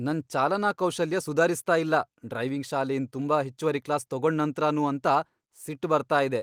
ನನ್ ಚಾಲನಾ ಕೌಶಲ್ಯ ಸುದಾರಿಸ್ತಾ ಇಲ್ಲ ಡ್ರೈವಿಂಗ್ ಶಾಲೆಯಿಂದ್ ತುಂಬಾ ಹೆಚ್ಚುವರಿ ಕ್ಲಾಸ್ ತಗೊಂಡ್ ನಂತ್ರನೂ ಅಂತ ಸಿಟ್ ಬರ್ತಾ ಇದೆ.